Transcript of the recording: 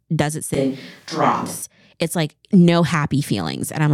does its thing drops it's like no happy feelings and i'm like